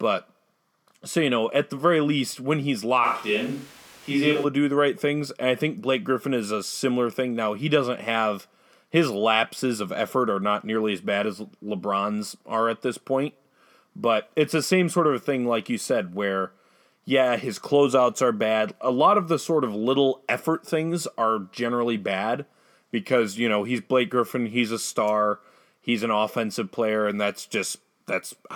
but so you know at the very least when he's locked in, he's able to do the right things. And I think Blake Griffin is a similar thing. Now, he doesn't have his lapses of effort are not nearly as bad as LeBron's are at this point, but it's the same sort of thing, like you said, where yeah, his closeouts are bad. A lot of the sort of little effort things are generally bad because, you know, he's Blake Griffin, he's a star, he's an offensive player, and that's just that's